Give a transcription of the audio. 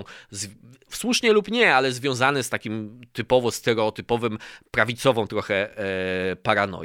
z, słusznie lub nie, ale związane z takim typowo stereotypowym, prawicową trochę e, paranoją.